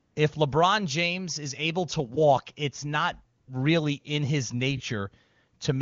If LeBron James is able to walk, it's not really in his nature to